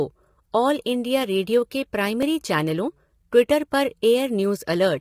all India Radio के प्राइमरी चैनलों, ट्विटर पर एयरन्यूजएलर्ट्स,